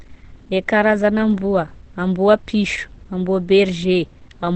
E karazana gn'amboa: amboa piso, amboa berger,